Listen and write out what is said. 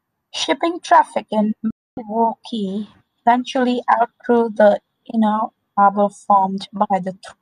Shipping traffic in Milwaukee eventually outgrew the "inner" harbor formed by the